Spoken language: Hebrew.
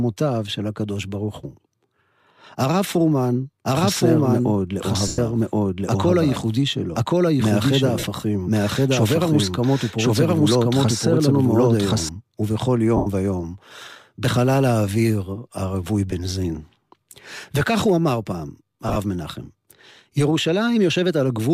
משמותיו של הקדוש ברוך הוא. הרב פרומן, חסר מאוד לאוהביו. הקול הייחודי שלו, מאחד ההפכים, שובר המוסכמות ופורץ הגבולות, חסר לנו מאוד היום, ובכל יום ויום, בחלל האוויר הרווי בנזין. וכך הוא אמר פעם, הרב מנחם, ירושלים יושבת על הגבול